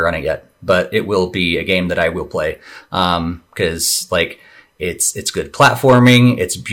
on it yet, but it will be a game that I will play because um, like it's it's good platforming, it's